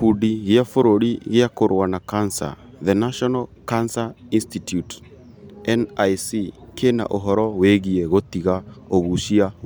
Gĩkundi gĩa bũrũri gĩa kũrũa na Cancer; The National Cancer Institute (NIC), kĩna ũhoro wĩgie gũtiga ũgucia